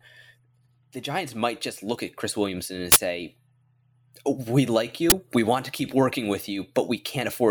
The Giants might just look at Chris Williamson and say, oh, we like you. We want to keep working with you, but we can't afford